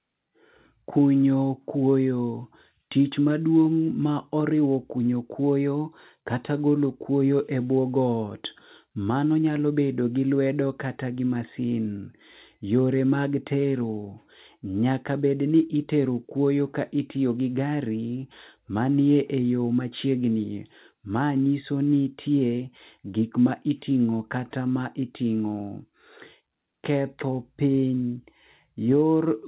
Kunyo kuoyo, tich maduong' ma oriwo kunyo kuoyo kata golo kuoyo e buo got. Mano nyalo bedo gi lwedo kata gi masin. Yore mag tero, nyaka bedni ni etero kuoyo ka itiyogi gi gari manie eyoo machiegni. Ma nyiso ni nitie gik ma iting'o kata iting'o. Ketho piny, yor